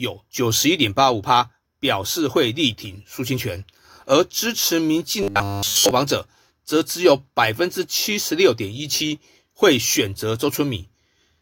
有九十一点八五趴表示会力挺苏清泉，而支持民进党的受访者则只有百分之七十六点一七。会选择周春米，